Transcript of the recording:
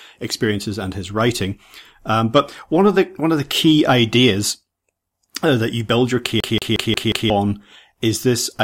experiences and his writing. Um, but one of the one of the key ideas uh, that you build your case upon is this